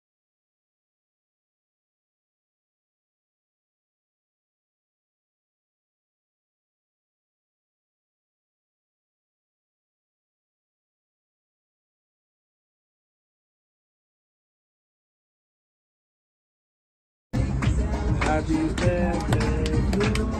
Sabe,